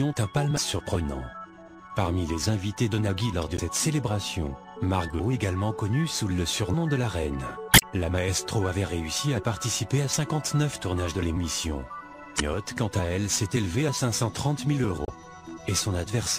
ont un palmarès surprenant. Parmi les invités de Nagui lors de cette célébration, Margot également connue sous le surnom de la Reine. La Maestro avait réussi à participer à 59 tournages de l'émission. cagnotte, quant à elle, s'est élevée à 530 000 euros. Et son adversaire